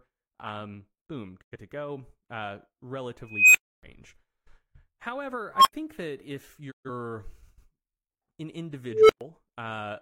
Um, boom, good to go. Uh, relatively range. However, think that if you're an individual, uh,